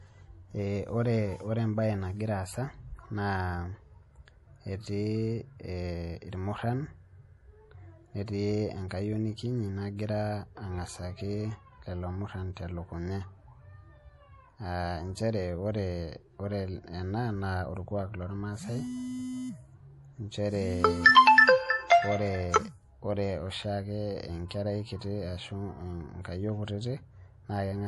Ore embaye nagira aasa etii irmurran netii enkayioni kiti nagira ang'asaki lelo murrran telukunya aa nchere ore ena naa orkuaak lormaasai, ore oshi ake enkerai kiti ashu inkayiok kutitik naa